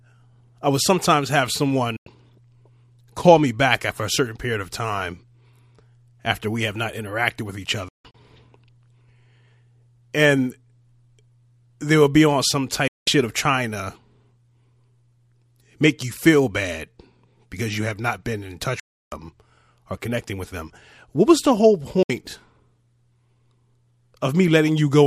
I would sometimes have someone call me back after a certain period of time after we have not interacted with each other. And they will be on some type shit of trying to make you feel bad because you have not been in touch them or connecting with them. What was the whole point of me letting you go